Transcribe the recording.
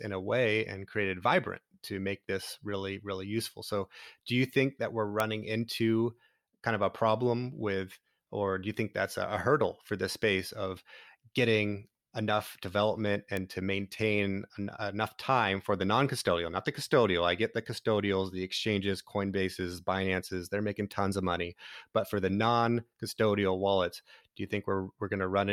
in a way and created Vibrant to make this really, really useful. So, do you think that we're running into kind of a problem with, or do you think that's a, a hurdle for this space of getting enough development and to maintain en- enough time for the non-custodial not the custodial i get the custodials the exchanges coinbases binances they're making tons of money but for the non-custodial wallets do you think we're, we're going to run